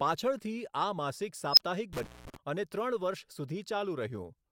પાછળથી, આ માસિક સાપ્તાહિક અને ત્રણ વર્ષ સુધી ચાલુ રહ્યું.